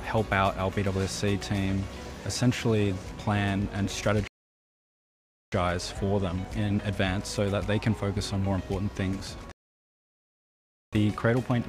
help out our BWSC team essentially plan and strategize for them in advance so that they can focus on more important things. The Cradlepoint